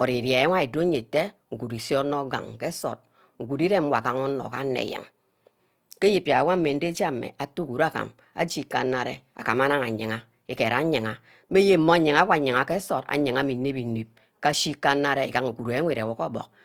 erewor gee orbuck,